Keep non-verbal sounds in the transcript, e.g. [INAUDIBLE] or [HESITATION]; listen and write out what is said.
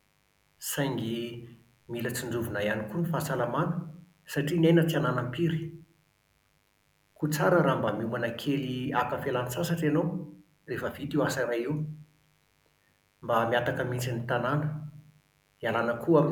saingy [HESITATION] mila tsinjovina ihany koa ny fahasalamana satria ny aina tsy ananam-piry. Koa tsara raha mba miomana kely [HESITATION] haka fialantsasatra ianao rehefa vita io asa iray io. Mba mihataka mihitsy ny tanàna. Hialana koa